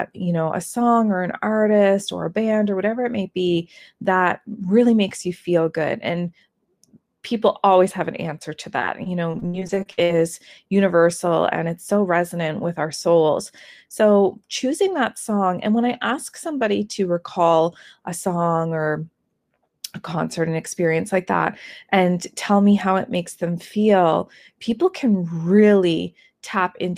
you know, a song or an artist or a band or whatever it may be that really makes you feel good. And people always have an answer to that. You know, music is universal and it's so resonant with our souls. So choosing that song, and when I ask somebody to recall a song or a concert, an experience like that, and tell me how it makes them feel, people can really tap into